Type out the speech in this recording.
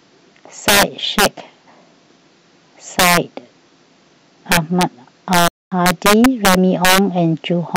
Syed Sheikh Syed Ahmad Al Hadi Remy Ong and Zhu